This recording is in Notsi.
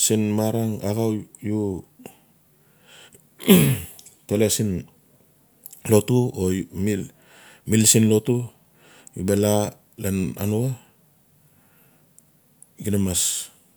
siin marang axau u tala siin lotu o mil siin lotu u ba la lan anua xida mas